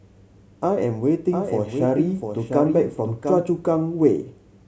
I am waiting for Sharee to come back from Choa Chu Kang Way